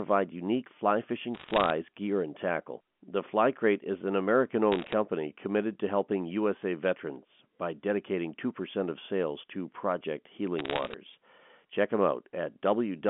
provide unique fly fishing flies, gear, and tackle. The Fly Crate is an American owned company committed to helping USA veterans by dedicating 2% of sales to Project Healing Waters. Check them out at